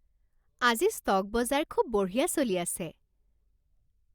আজি ষ্টক বজাৰ খুব বঢ়িয়া চলি আছে